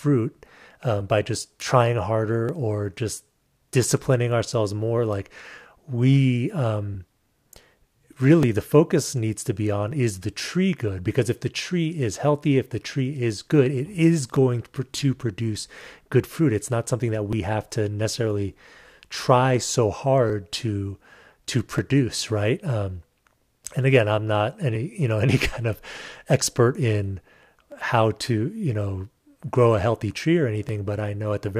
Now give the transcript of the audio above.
fruit um, by just trying harder or just disciplining ourselves more. Like we, um, really the focus needs to be on is the tree good? Because if the tree is healthy, if the tree is good, it is going to produce good fruit. It's not something that we have to necessarily try so hard to to produce, right? Um, and again, I'm not any you know any kind of expert in how to you know grow a healthy tree or anything, but I know at the very